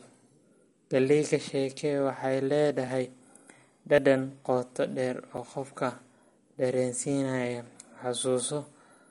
Galley kasheke waxay leedahay dhadhan qoto dheer oo qofka dareensiinaya xusuuso